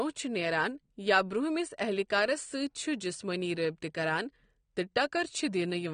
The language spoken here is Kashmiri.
برونٛہہ چھُ نیران یا برونٛمِس اہلِہ کارَس سۭتۍ چھُ جسمٲنی رٲبطہٕ کران، تہٕ ٹکر چھِ دِنہٕ